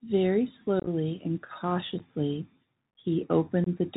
Very slowly and cautiously he opened the